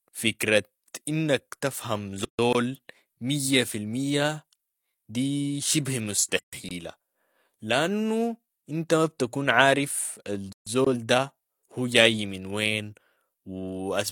فكرة انك تفهم زول مية في المية دي شبه مستهيلة لانو انت ما بتكون عارف الزول ده هو جاي من وين و